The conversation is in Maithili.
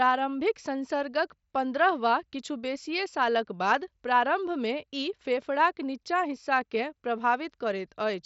प्रारम्भिक संसर्गक पन्द्रह वा किछु बेसिये सालक बाद प्रारम्भमे ई फेफड़ाक निचका हिस्साकेँ प्रभावित करैत अछि।